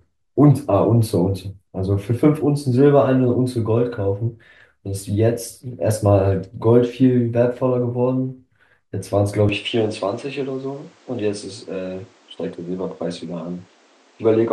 und ah, Unze, Unze. Also für 5 Unzen Silber eine Unze Gold kaufen. Das ist jetzt erstmal halt Gold viel wertvoller geworden. Jetzt waren es, glaube ich, 24 oder so. Und jetzt ist, äh, steigt der Silberpreis wieder an. Ich überlege,